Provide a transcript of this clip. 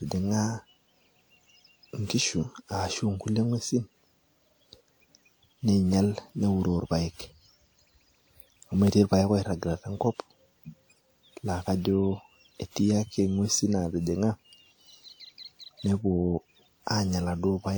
olotijing'a inkishu ashu nkulie ng'uesin, niinyal neuroo irpaek. Amu etii irpaek oirragita tenkop, lakajo etii ake ng'uesin natijing'a, nepuo anya laduo